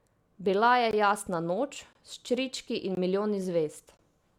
Bila je jasna noč, s črički in milijoni zvezd.